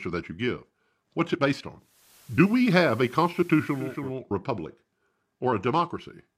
that you give. What's it based on? Do we have a constitutional republic or a democracy?